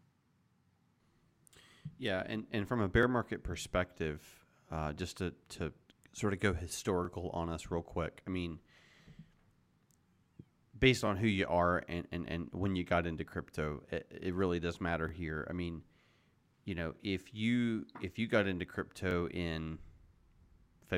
Yeah, and, and from a bear market perspective, uh, just to, to sort of go historical on us real quick, I mean, based on who you are and, and, and when you got into crypto, it, it really does matter here. I mean, you know, if you if you got into crypto in